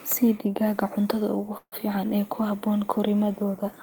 Sii digaagga cuntada ugu fiican ee ku habboon koriimadooda.